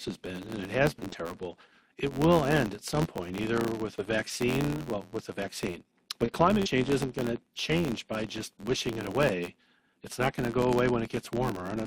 has been and it has been terrible, it will end at some point either with a vaccine, well, with a vaccine. But climate change isn't going to change by just wishing it away it's not going to go away when it gets warmer, and